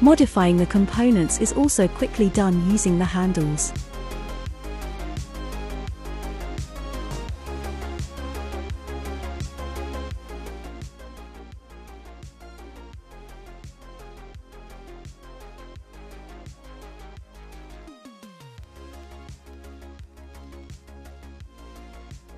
Modifying the components is also quickly done using the handles.